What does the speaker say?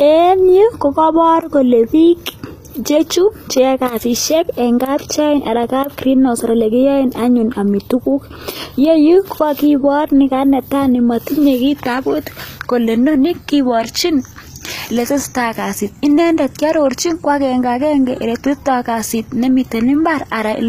en yu kokabor kole biik chechu cheoe kasisiek eng kap chain anan kap greenhouse ole kioen anyun angi tuguk yeyu kokakibor nekai netoi nematindoi kiitabut kole noni kikeborchin letesetai kasit inendet kiarorchin agenge ole tesetai kasit nemite imbar anan ole